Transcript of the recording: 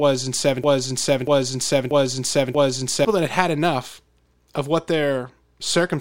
was in 1776 people that had had enough of what their circumstance